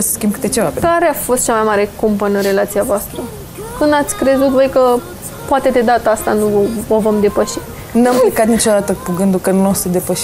să schimb câte ceva. Care a fost cea mai mare cumpănă în relația voastră? Când ați crezut voi că poate de data asta nu o vom depăși? N-am plecat niciodată cu gândul că nu o să depășim